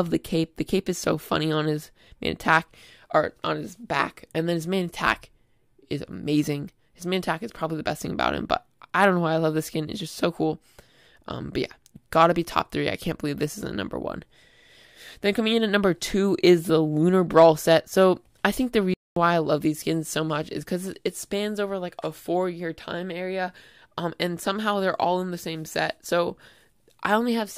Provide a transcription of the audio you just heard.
the cape. The cape is so funny on his main attack or on his back. And then his main attack is amazing. His main attack is probably the best thing about him, but I don't know why I love this skin. It's just so cool. Um, but yeah, gotta be top three. I can't believe this isn't number one. Then coming in at number two is the Lunar Brawl set. So I think the reason why I love these skins so much is because it spans over like a four year time area. Um, and somehow they're all in the same set. So I only have